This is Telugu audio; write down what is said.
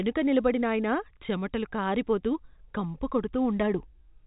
వెనుక నిలబడినాయన చెమటలు కారిపోతూ, కంపు కొడుతూ ఉండాడు.